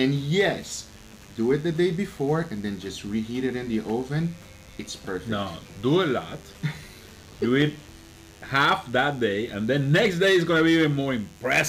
And yes, do it the day before and then just reheat it in the oven. It's perfect. No, do a lot. do it half that day, and then next day is gonna be even more impressive.